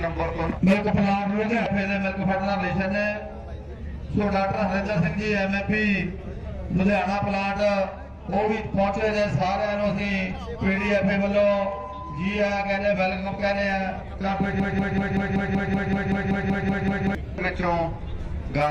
number ਤੋਂ milk plant ਲੁਧਿਆਣੇ ਦੇ ਮਿਲਕ ਫਟਣਾ ਰਿਲੇਸ਼ਨ ਹੈ so doctor Harinder Singh ji ਐਮਐਪੀ e, Ludhiana plot ਉਹ ਵੀ ਪਹੁੰਚੇ ਨੇ ਸਾਰਿਆਂ ਨੂੰ ਅਸੀਂ ਪੀਡੀਐਫਏ ਵੱਲੋਂ ਜੀ ਆ ਕਹਿੰਦੇ ਵੈਲਕਮ ਕਹਿੰਦੇ ਆ ਕੰਪੀਟੀਸ਼ਨ ਵਿੱਚੋਂ